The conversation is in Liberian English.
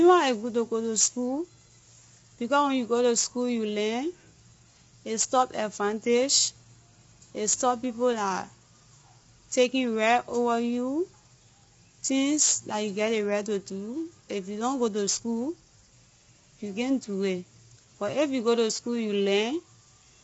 why a good to go to school because when you go to school you learn a stop advantage a stop people la taking right over you things la you get ley right to do if you don’t go to school you can’t do it but if you go to school you learn